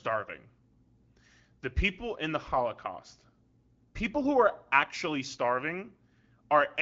starving. The people in the Holocaust. People who are actually starving, are